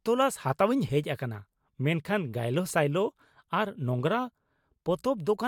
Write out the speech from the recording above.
ᱛᱚᱞᱟᱥ ᱦᱟᱛᱟᱣᱤᱧ ᱦᱮᱡ ᱟᱠᱟᱱᱟ ᱢᱮᱱᱠᱷᱟᱱ ᱜᱟᱭᱞᱳ ᱥᱟᱭᱞᱳ ᱟᱨ ᱱᱳᱝᱨᱟ ᱯᱚᱛᱚᱵ ᱫᱚᱠᱟᱱ